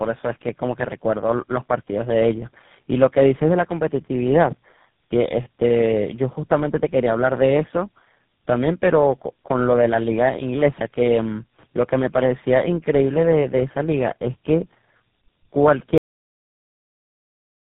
Por eso es que como que recuerdo l- los partidos de ellos. Y lo que dices de la competitividad, tie- este, yo justamente te quería hablar de eso también, pero co- con lo de la liga inglesa, que mm, lo que me parecía increíble de, de esa liga es que cualquier jugadores